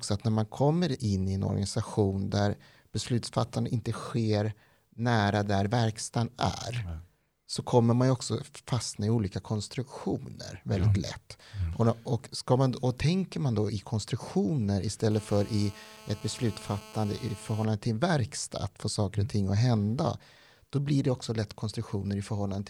att när man kommer in i en organisation där beslutsfattande inte sker nära där verkstaden är mm. så kommer man ju också fastna i olika konstruktioner väldigt ja. lätt. Mm. Och, och, ska man, och tänker man då i konstruktioner istället för i ett beslutsfattande i förhållande till en verkstad, att få saker och mm. ting att hända, då blir det också lätt konstruktioner i förhållande